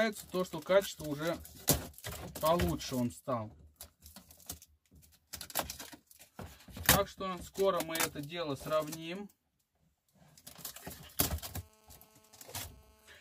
то, что качество уже получше он стал. Так что скоро мы это дело сравним.